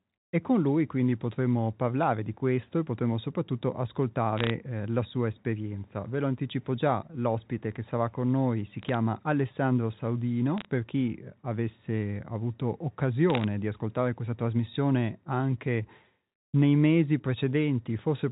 e con lui quindi potremo parlare di questo e potremo soprattutto ascoltare eh, la sua esperienza. Ve lo anticipo già, l'ospite che sarà con noi si chiama Alessandro Saudino, per chi avesse avuto occasione di ascoltare questa trasmissione anche nei mesi precedenti forse